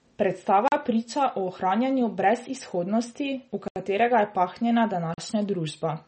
Predstava priča o ohranjanju brezizhodnosti, v katerega je pahnjena današnja družba.